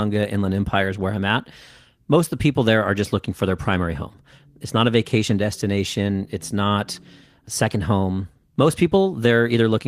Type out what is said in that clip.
Inland Empire is where I'm at. Most of the people there are just looking for their primary home. It's not a vacation destination. It's not second home. Most people, they're either looking